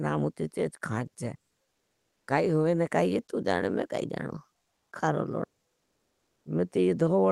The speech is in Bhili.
नाम होती चे खाइत जे। काये होवे ना का ये तो ये जाड़े मे काये जाड़ो खाड़ो लोन । मैं तो यह